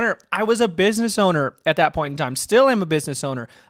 Hunter, I was a business owner at that point in time. Still am a business owner.